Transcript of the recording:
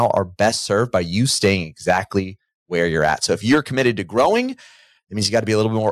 are best served by you staying exactly where you're at. So if you're committed to growing, it means you got to be a little bit more